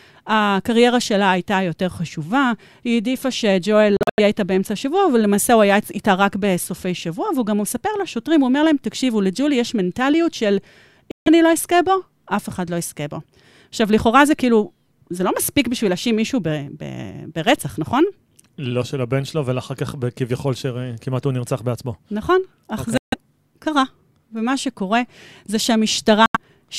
הקריירה שלה הייתה יותר חשובה, היא העדיפה שג'ואל לא יהיה איתה באמצע השבוע, ולמעשה הוא היה איתה רק בסופי שבוע, והוא גם מספר לשוטרים, הוא אומר להם, תקשיבו, לג'ולי יש מנטליות של, אני לא אזכה בו, אף אחד לא יזכה בו. עכשיו, לכאורה זה כאילו, זה לא מספיק בשביל להאשים מישהו ב- ב- ברצח, נכון? לא של הבן שלו, ואחר כך כביכול שכמעט הוא נרצח בעצמו. נכון, אך okay. אוקיי. זה קרה. ומה שקורה זה שהמשטרה,